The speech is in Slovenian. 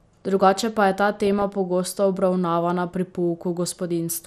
Drugače pa je ta tema pogosto obravnavana pri pouku gospodinjstva.